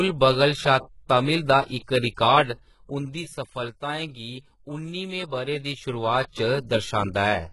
मुलबगल शा तमिल दा इक रिकार्ड उं’दी सफलताएं गी उन्निमें ब’रे दी शुरूआत च दर्शांदा ऐ।